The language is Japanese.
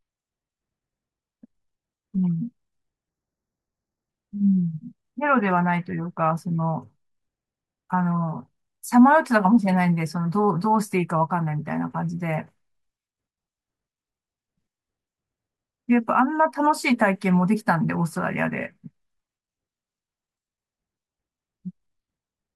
うん。うん。ゼロではないというか、その、あの、さまよってたかもしれないんで、その、どう、どうしていいかわかんないみたいな感じで。でやっぱあんな楽しい体験もできたんで、オーストラリアで。